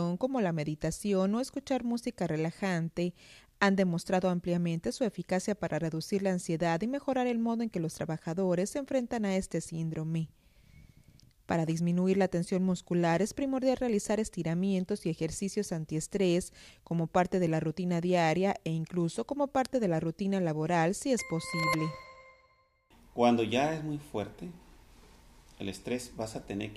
como la meditación o escuchar música relajante han demostrado ampliamente su eficacia para reducir la ansiedad y mejorar el modo en que los trabajadores se enfrentan a este síndrome. Para disminuir la tensión muscular es primordial realizar estiramientos y ejercicios antiestrés como parte de la rutina diaria e incluso como parte de la rutina laboral si es posible. Cuando ya es muy fuerte el estrés, vas a tener